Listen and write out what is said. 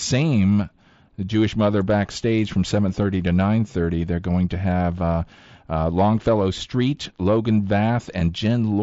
same the Jewish Mother backstage from 7:30 to 9:30. They're going to have uh, uh, Longfellow Street, Logan Vath, and Jen